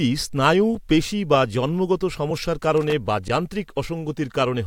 স্নায়ু, পেশী বা জন্মগত সমস্যার কারণে বা যান্ত্রিক অসঙ্গতির কারণে